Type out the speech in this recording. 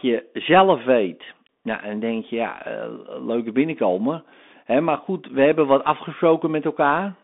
je zelf weet. Nou, en denk je, ja, eh, leuke binnenkomen. Hè, maar goed, we hebben wat afgesproken met elkaar.